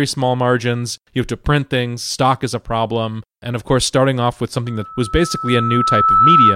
small margins. You have to print things. Stock is a problem. And of course, starting off with something that was basically a new type of medium,